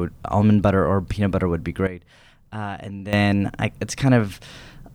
would, almond butter or peanut butter would be great. Uh, and then I, it's kind of